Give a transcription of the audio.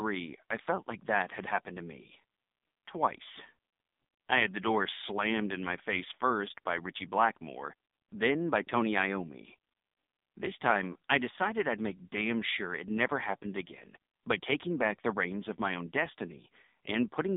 I felt like that had happened to me. Twice. I had the door slammed in my face first by Ritchie Blackmore, then by Tony Iommi. This time, I decided I'd make damn sure it never happened again by taking back the reins of my own destiny and putting